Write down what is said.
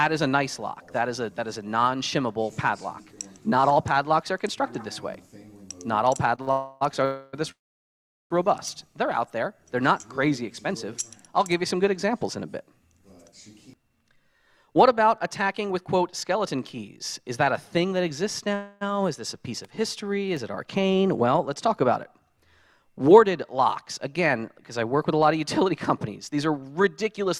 is a nice lock. That is a, that is a non-shimmable padlock. Not all padlocks are constructed this way. Not all padlocks are this robust. They're out there. They're not crazy expensive. I'll give you some good examples in a bit. What about attacking with, quote, skeleton keys? Is that a thing that exists now? Is this a piece of history? Is it arcane? Well, let's talk about it. Warded locks, again, because I work with a lot of utility companies, these are ridiculously